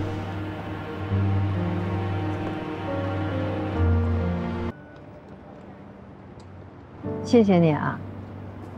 谢谢你啊。